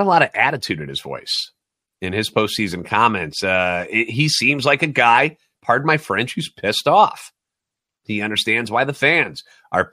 a lot of attitude in his voice in his postseason comments. Uh, it, he seems like a guy, pardon my French, who's pissed off. He understands why the fans are